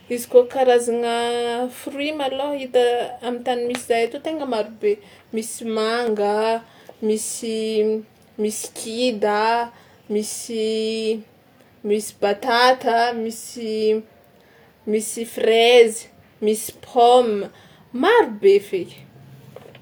izy kôa karazagna fruit malôha hita am'tany misy zahay etoy tegna marobe: misy manga, misy misy kida, misy misy batata, misy misy fraise, misy pomme, marobe feky.